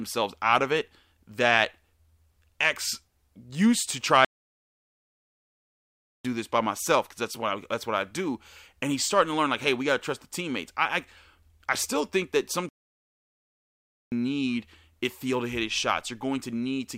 themselves out of it that X used to try do this by myself because that's what I, that's what I do and he's starting to learn like hey we gotta trust the teammates I, I I still think that sometimes need Ithiel to hit his shots you're going to need to